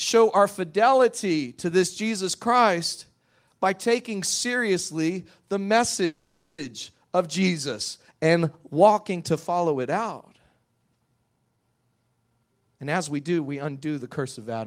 show our fidelity to this Jesus Christ by taking seriously the message of Jesus and walking to follow it out. And as we do, we undo the curse of Adam,